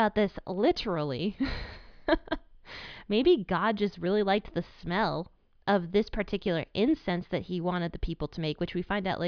about this literally, maybe God just really liked the smell of this particular incense that he wanted the people to make, which we find out